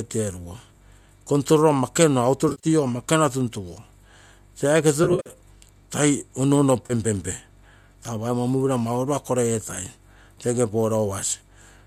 eruguo control ama ekenua authority ama ekenua tee aike turuge mumira mau ropa koro efai